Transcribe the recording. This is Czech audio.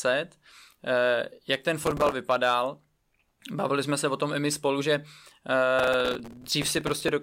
jak ten fotbal vypadal. Bavili jsme se o tom i my spolu, že dřív si prostě